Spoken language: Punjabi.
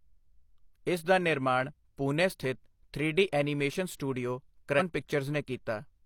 ਇਸ ਦਾ ਨਿਰਮਾਣ ਪੂਨੇ ਸਥਿਤ three D animation studio Crayon Pictures ਨੇ ਕੀਤਾ ਹੈ।